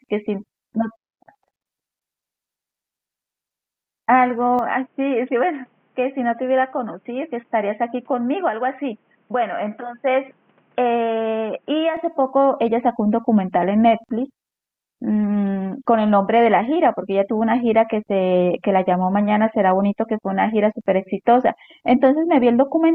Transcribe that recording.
que si... no Algo así, sí, bueno, que si no te hubiera conocido, que estarías aquí conmigo, algo así. Bueno, entonces, eh, y hace poco ella sacó un documental en Netflix mm, con el nombre de la gira, porque ella tuvo una gira que se, que la llamó Mañana será bonito, que fue una gira súper exitosa. Entonces me vi el